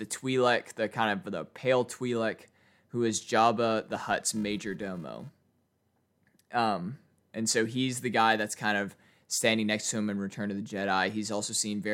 Twi'lek, the kind of the pale Twi'lek, who is Jabba the Hutt's major domo. Um, and so he's the guy that's kind of standing next to him in Return of the Jedi. He's also seen